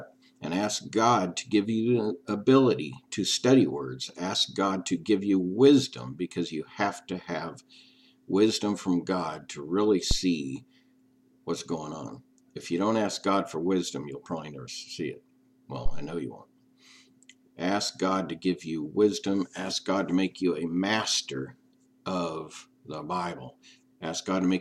And ask God to give you the ability to study words. Ask God to give you wisdom because you have to have wisdom from God to really see what's going on. If you don't ask God for wisdom, you'll probably never see it. Well, I know you won't. Ask God to give you wisdom. Ask God to make you a master of the Bible. Ask God to make